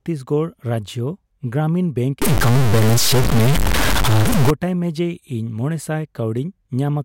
Chhattisgarh Rajya Gramin bank account balance check ᱢᱮ ᱟᱨ ᱜᱚᱴᱟᱭ ᱢᱮ ᱡᱮ ᱤᱧ ᱢᱚᱲᱮᱥᱟᱭ ᱠᱟᱣᱰᱤᱧ ᱧᱟᱢᱟᱠᱟᱫᱟ